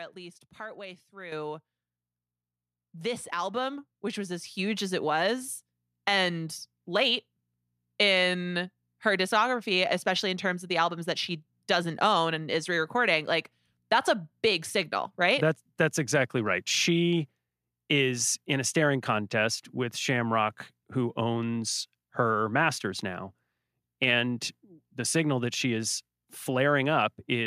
at least partway through this album, which was as huge as it was and late in her discography, especially in terms of the albums that she doesn't own and is re-recording, like that's a big signal, right? That's that's exactly right. She is in a staring contest with Shamrock, who owns her masters now. And the signal that she is flaring up